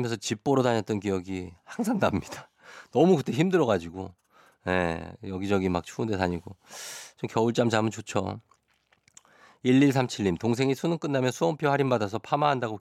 집 보러 다녔던 기억이 항상 납니다. 너무 그때 힘들어가지고. 예, 여기저기 막 추운데 다니고. 좀 겨울잠 자면 좋죠. 1137님, 동생이 수능 끝나면 수험표 할인받아서 파마한다고